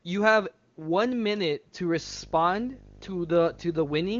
you have one minute to respond to the to the winning